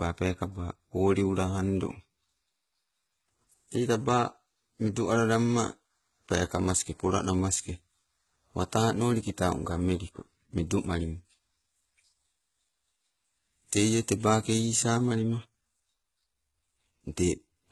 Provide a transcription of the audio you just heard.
peekaba woliula andung. Tei teba midu alalamana, pekamaske polanamaske ata noli kitau nga meliko, midumalima. Teie tebake isa malima, te